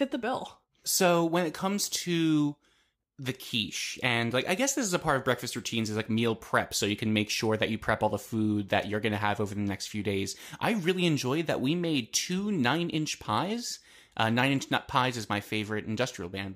fit the bill. So when it comes to the quiche and like i guess this is a part of breakfast routines is like meal prep so you can make sure that you prep all the food that you're going to have over the next few days i really enjoyed that we made two nine inch pies uh, nine inch nut pies is my favorite industrial band